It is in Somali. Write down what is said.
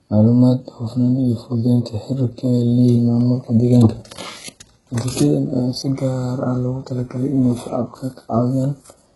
hufnaan, iyo fududeynta xiriirka ay la leeyihiin maamulka deegaanka. Adeegyadan ayaa si gaar ah loogu talagalay in ay shacabka ka caawiyaan